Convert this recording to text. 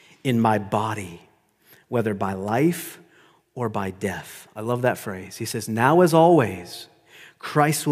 in my body, whether by life or by death. I love that phrase. He says, Now, as always, Christ will